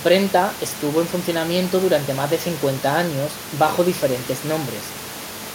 imprenta estuvo en funcionamiento durante más de cincuenta años, bajo diferentes nombres.